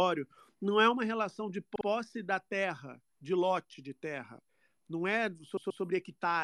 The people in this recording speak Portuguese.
Não é uma relação de posse da terra, de lote de terra. Não é sobre hectare,